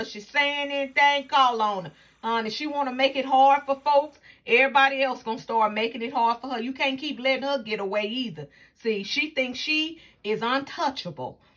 her. She's saying anything. Call on her. Honey, she want to make it hard for folks. Everybody else going to start making it hard for her. You can't keep letting her get away either. See, she thinks she is untouchable.